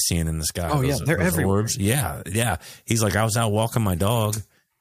seeing in the sky. Oh those, yeah, they're everywhere. Orbs. Yeah, yeah. He's like, I was out walking my dog,